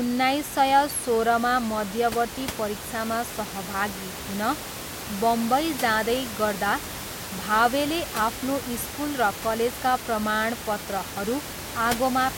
उन्नाइस सय सोह्रमा मध्यवर्ती परीक्षामा सहभागी हुन बम्बई जाँदै गर्दा भावेले आफ्नो स्कुल र कलेजका प्रमाणपत्रहरू आगोमा